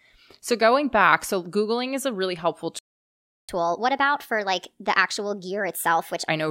So going back, so Googling is a really helpful tool. What about for like the actual gear itself, which I know